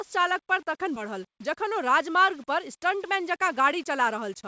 चालक पर तखन चढ़ल जखन ओ राजमार्ग पर स्टंटमैन जकाँ गाड़ी चला रहल